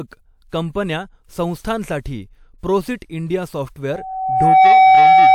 कंपन्या, संस्थांसाठी प्रोसिट इंडिया सॉफ्टवेअर ढोके, ब्रेंडीज्